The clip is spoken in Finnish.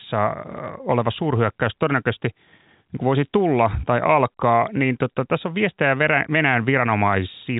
oleva suurhyökkäys todennäköisesti niin voisi tulla tai alkaa, niin tota, tässä on viestejä Venäjän viranomaisilta,